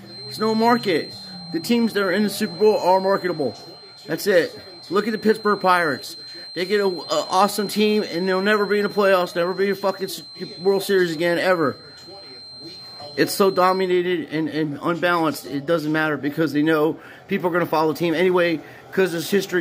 There's no market. The teams that are in the Super Bowl are marketable. That's it. Look at the Pittsburgh Pirates. They get an awesome team, and they'll never be in the playoffs, never be in fucking World Series again, ever. It's so dominated and, and unbalanced, it doesn't matter because they know people are going to follow the team anyway because there's history